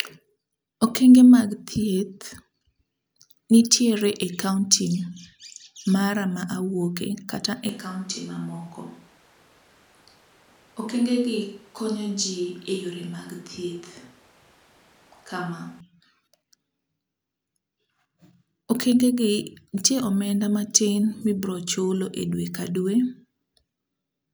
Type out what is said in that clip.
okenge mag thieth nitiere e kaonti mara ma awuoke kata e kaonti mamoko. Okengegi konyoji e yore mag thieth, kama . Okengegi, nitie omenda matin mibro chulo dwe ka dwe,